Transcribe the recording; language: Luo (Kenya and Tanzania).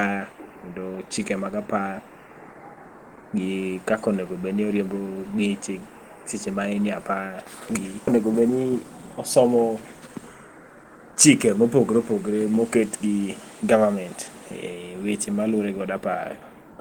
apaya, kendo chike mag apaya. Gi kakonego bedni oriembo geche seche ma en e apaya gi, kakonegobedni osomo chike mopogre opogre moket gi government e weche ma luwore kod apaya.